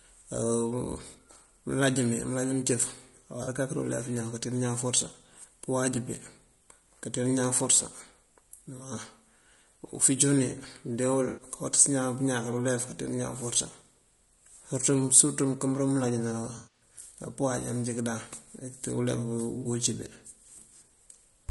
mëëláaj mí, mëëláaj mëëncëf awáara kak dí ulef iñaan káanţeend iñaan uforësa. Pëëwáaj pí káanteend iñaan uforësa waw. Ufúncoŋ uwí mëënde uwul káwáanţës iñaan pëëñaak dí ulef, këënţeend iñaan uforësá. Surëtú mëënkëëmbërin mëëláaj ná pëwáanj amáanják kadan ekëte uleefu uncí bí.